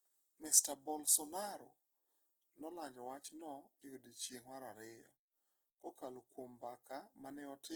Mr Bolsonaro nolando wachno e odiechieng' mar ariyo kokalo kuom mbaka mane